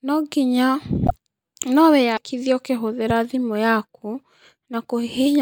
Nonginya, nowĩyandĩkithie ũkĩhũthĩra thimũ yaku, na kũhihinya